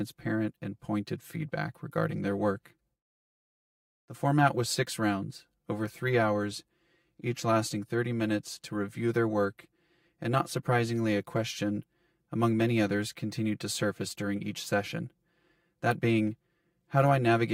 transparent, and pointed feedback regarding their work. The format was six rounds, over three hours, each lasting 30 minutes to review their work, and not surprisingly, a question, among many others, continued to surface during each session that being, how do I navigate